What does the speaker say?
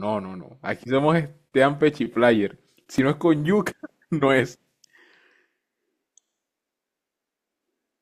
No, no, no. Aquí somos Estean Pechiplayer. Si no es con yuca, no es.